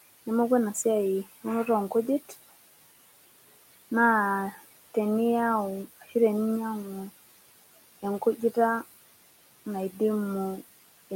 nemoku ena siai e unoto oo nkujit naa teniyau ashu teninyiang`u enkujita naidimu